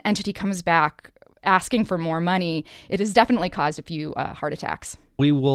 entity comes back asking for more money, it has definitely caused a few uh, heart attacks. We will